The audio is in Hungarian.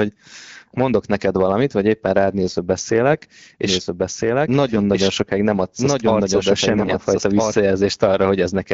hogy mondok neked valamit, vagy éppen rád nézve beszélek, és nagyon-nagyon sokáig nem adsz az arcoddal semmilyen fajta visszajelzést arra, hogy ez neked